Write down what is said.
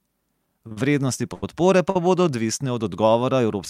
Vrednosti podpore pa bodo odvisne od odgovora Evropske